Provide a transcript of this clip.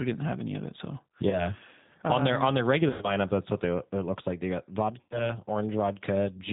we didn't have any of it. So yeah, um, on their um, on their regular lineup, that's what they it looks like. They got vodka, orange vodka,